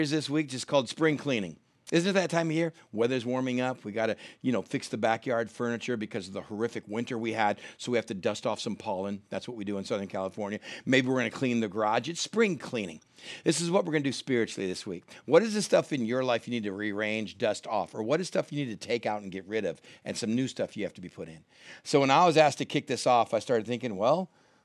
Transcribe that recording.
this week just called Spring Cleaning. Isn't it that time of year? Weather's warming up. We got to, you know, fix the backyard furniture because of the horrific winter we had. So we have to dust off some pollen. That's what we do in Southern California. Maybe we're going to clean the garage. It's spring cleaning. This is what we're going to do spiritually this week. What is the stuff in your life you need to rearrange, dust off, or what is stuff you need to take out and get rid of, and some new stuff you have to be put in? So when I was asked to kick this off, I started thinking, well,